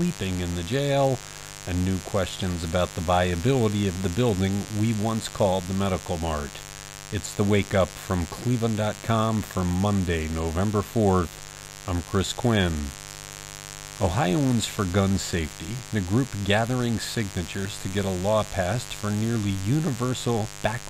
sleeping in the jail, and new questions about the viability of the building we once called the Medical Mart. It's the Wake Up from Cleveland.com for Monday, November 4th. I'm Chris Quinn. Ohioans for Gun Safety, the group gathering signatures to get a law passed for nearly universal